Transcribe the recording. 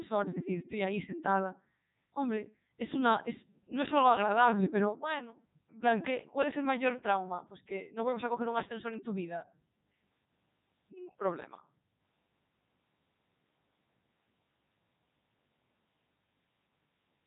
ascensor, es decir, estoy ahí sentada. Hombre, es una, es, no es algo agradable, pero bueno. En plan, ¿qué- cuál es el mayor trauma? Pues que no vuelvas a coger un ascensor en tu vida. Ningún problema.